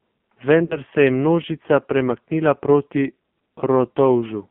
Vendar se je množica premaknila proti Rotovžu.